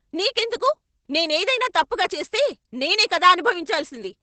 నీకెందుకు? నేనేదైనా తప్పుగా చేస్తే నేనే కదా అనుభవించాల్సింది.